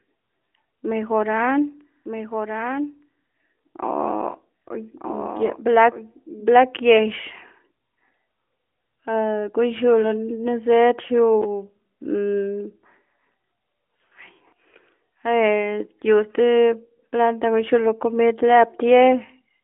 mojoran, blg blag yex, guꞌn xiu lo nizëd xiu yu stib planta guꞌn xiu lo komid lë ptie